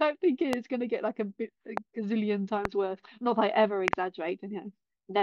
without thinking it's going to get like a, bi- a gazillion times worse. Not that I ever exaggerate, and you know, never,